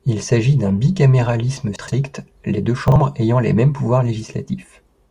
Il s'agit d'un bicaméralisme strict, les deux chambres ayant les mêmes pouvoirs législatifs.